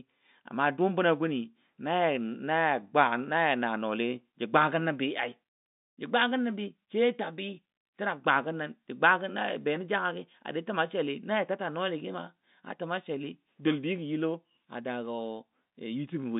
amma dʊʊm bəna guni na ja gwa na ja na nɔɔli ja gwagən nə bɨ ai gwagən nə bɨ shi ja gwagən nən bɨ aina ja benən jangagi na da tata lɔɔli gia təma sheli dul bɨ gɔ yilɔ a dagɔ yutəm